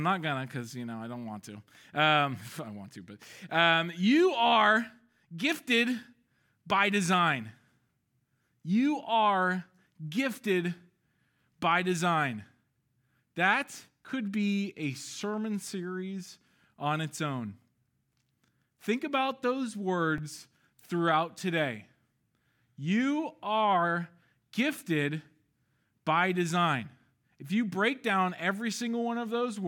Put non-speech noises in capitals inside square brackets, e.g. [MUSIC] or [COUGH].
not gonna because, you know, I don't want to. Um, [LAUGHS] I want to, but um, you are gifted by design. You are gifted by design. That could be a sermon series on its own. Think about those words throughout today. You are gifted by design. If you break down every single one of those